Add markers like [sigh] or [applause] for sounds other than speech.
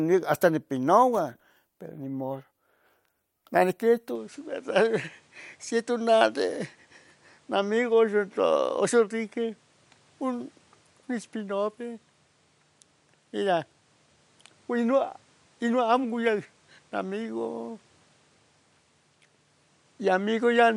hasta nipinaoua pero nimodo. Maniquihtos verdad se tunali namigo [unintelligible] nixpinavi ia, ino, ino amo ueac amigo. Iamigo ya